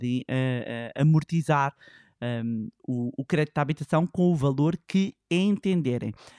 podem uh, uh, amortizar um, ehm, o, o crédito à habitação com o valor que entenderem.